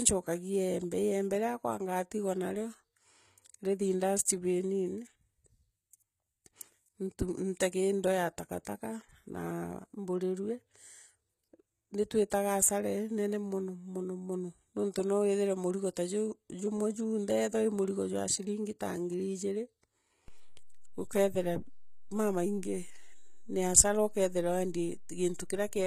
nchokogia iembe. lembe riakwa anga atigwa nareo. ritini ndactibinini. ntege i ndoo ya takataka, naa mburirue. nitwitaga hasara inene mono mono mono nontu no wethire murigo ta jou jumwe junthei ethira iii muringo jwa eiringi ta ngiri ijiri. ukeethira mamaingi na hasara ukeethira weendirie gintu kiria